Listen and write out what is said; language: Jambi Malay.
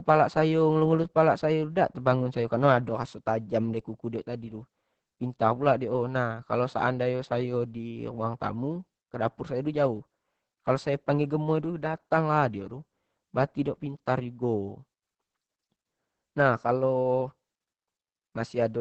kepalo sayo, ngelus-ngelus kepalo sayo dak tebangun ayo areno ado raso tajam pake kuku diok tadi tu, pintar pulak diok, nah seandai nyo sayo di ruang tamu ke dapur sayo ni jauh, kalua sayo panggil gemoy dulu dating lah iok tu, berate diok pintar jugo, nah kalo masih ado